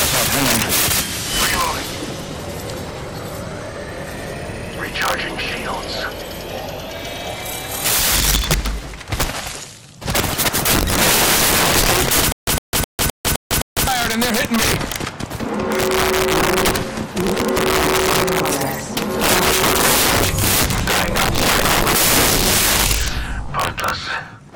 up. Hang on. Reloading. Recharging shields. escape. fired and they're hitting me. Give him my shield to recharge. Dying outside the ring with me. Partless.